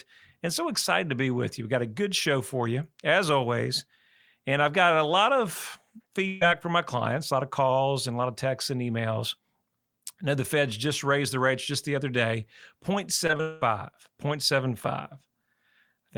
and so excited to be with you. We've got a good show for you, as always. And I've got a lot of feedback from my clients, a lot of calls and a lot of texts and emails. Now the feds just raised the rates just the other day, 0.75, 0.75. I